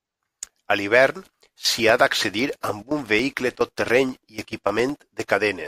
A l'hivern s'hi ha d'accedir amb un vehicle tot terreny i equipament de cadenes.